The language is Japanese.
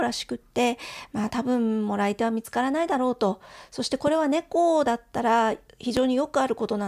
らしくってまあ多分もらい手は見つからないだろうとそしてこれは猫だったら非常によくあることな